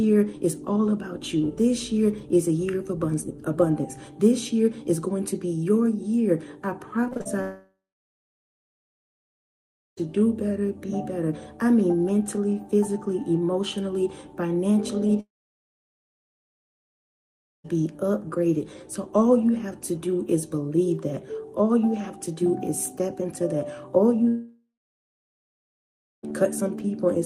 year is all about you. This year is a year of abundance. This year is going to be your year. I prophesy to do better, be better. I mean, mentally, physically, emotionally, financially, be upgraded. So all you have to do is believe that. All you have to do is step into that. All you cut some people and